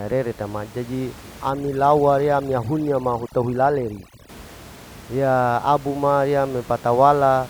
rereta ma jaji ami lawa ria ami huni uta hilale ri, riya abu ma riya me patawala